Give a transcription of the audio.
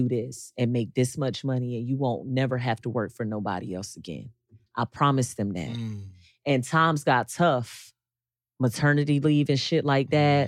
this and make this much money and you won't never have to work for nobody else again. I promised them that. Mm. And times got tough, maternity leave and shit like that,